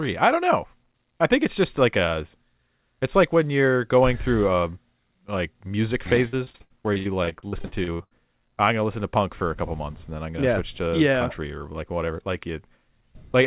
three. I don't know. I think it's just like a, it's like when you're going through um, like music phases where you like listen to I'm gonna listen to punk for a couple months, and then I'm gonna yeah. switch to yeah. country or like whatever. Like it, like